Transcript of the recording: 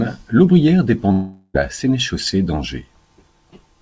Laubrières dépendait la sénéchaussée d'Angers.